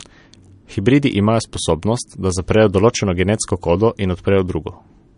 Hibridi imajo sposobnost, da zaprejo določeno genetsko kodo in odprejo drugo.